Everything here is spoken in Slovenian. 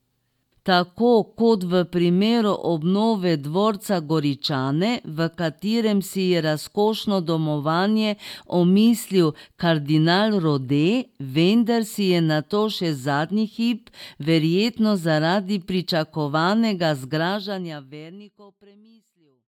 Tako kot v primeru obnove dvorca Goričane, v katerem si je razkošno domovanje omislil kardinal Rode, vendar si je nato še zadnji hip, verjetno zaradi pričakovanega zgražanja vernikov, premislil.